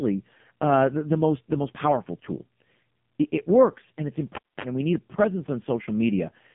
uh, the, the, most, the most powerful tool. It, it works and it's important, and we need a presence on social media,